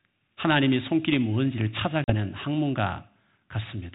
하나님의 손길이 무언지를 찾아가는 학문과 같습니다.